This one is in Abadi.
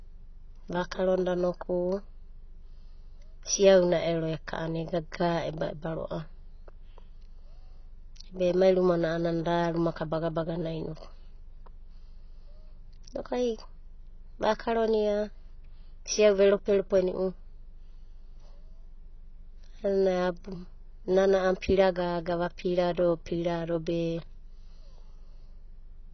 Vakaronda noku siana ero ek'ana egaebagana inokai ai siauri veroperopeni'u. Nana a'anai pira gaga, va pira do pira do be